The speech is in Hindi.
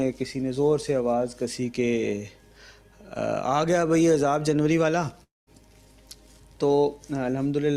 में किसी ने ज़ोर से आवाज़ कसी के आ गया भाई अजाब जनवरी वाला तो अल्हम्दुलिल्लाह